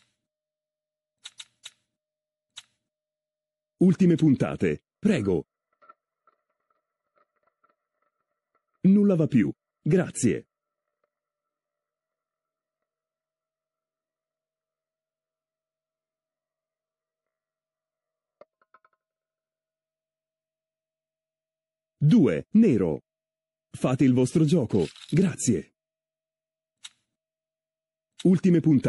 Ultime puntate. Prego. Nulla va più. Grazie. Due, nero. Fate il vostro gioco. Grazie. Ultime